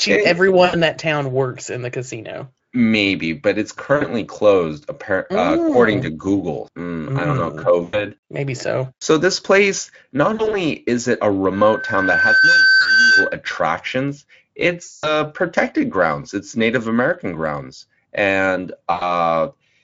you it, everyone in that town works in the casino. Maybe, but it's currently closed, appar- mm. uh, according to mm. Google. Mm, mm. I don't know, mm. COVID. Maybe so. So, this place, not only is it a remote town that has no real attractions, it's uh, protected grounds, it's Native American grounds. And uh,